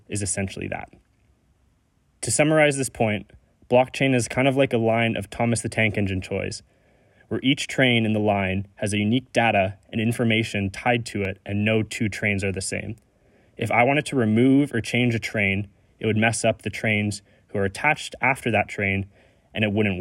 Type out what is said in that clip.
is essentially that. To summarize this point, blockchain is kind of like a line of Thomas the Tank Engine toys where each train in the line has a unique data and information tied to it, and no two trains are the same. If I wanted to remove or change a train, it would mess up the trains who are attached after that train, and it wouldn't